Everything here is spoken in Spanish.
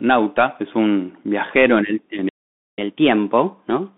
eternauta, es un viajero en el, en el tiempo, ¿no?